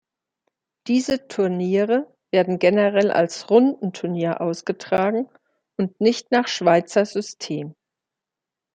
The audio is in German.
Diese Turniere werden generell als Rundenturnier ausgetragen und nicht nach Schweizer System.